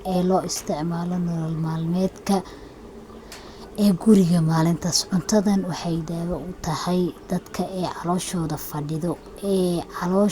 ee loo isticmaalo nolol malmedka ee guriga malintaas, cuntadan waxay daawa utahay dadka ay caloshoda fadhido ee